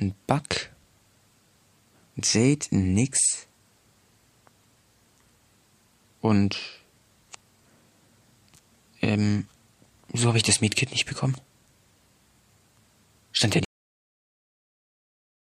einen Bug. Jade, nix. Und ähm, wieso habe ich das Medkit nicht bekommen? Stand der